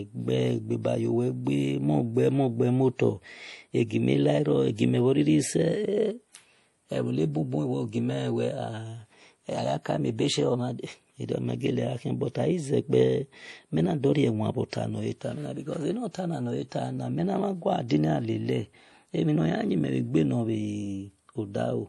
ga ga gabauwaga moga- onoqamubao aqimilara ajiemiherese evonibubu wogamuhieetve a owekamiebzie uwea iramegala-ahi but ahizipa menadorawin otanoatani because anotani natana mwnavegakigina lale avenohn wemeagana vodio